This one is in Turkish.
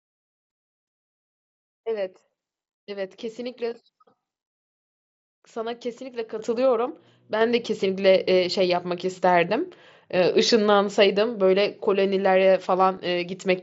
Evet. Evet, kesinlikle Sana kesinlikle katılıyorum. Ben de kesinlikle e, şey yapmak isterdim. E, ışınlansaydım böyle kolonilere falan e, gitmek